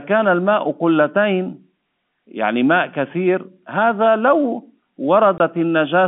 كان الماء قلتين يعني ماء كثير هذا لو وردت النجاسة